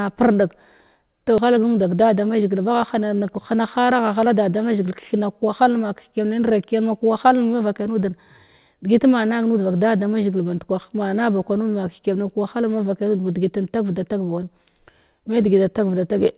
perdig toh ghalag numnd vak da da mazhigil bagha ghala da da mazhigil kethena kəwahal na ma keth kiyam nan regkiyamna kawahaken nud vak da da mazhigil bank kwah ma na ba kwan nud makethe kiyam na kəwahak mamvakai nud ba degiti tagevda tag bawan me degi da tagev da